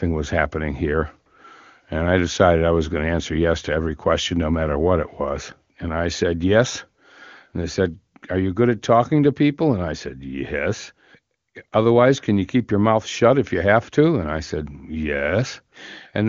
was happening here, and I decided I was going to answer yes to every question, no matter what it was. And I said, "Yes." And they said, "Are you good at talking to people?" And I said, "Yes." Otherwise, can you keep your mouth shut if you have to? And I said, Yes. And